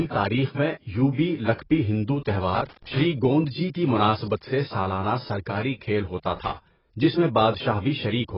تاریخ میں، یوبی لکپی ہندو تہوار شری گوندجی کی مناسبت سےسالانہ سرکاری کھیل ہوتا تھا، جس میں بادشاہ بھی شریک